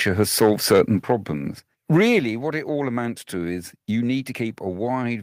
has solved certain problems. Really, what it all amounts to is you need to keep a wide